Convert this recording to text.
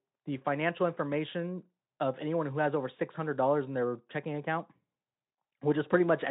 the financial information of anyone who has over six hundred dollars in their checking account, which is pretty much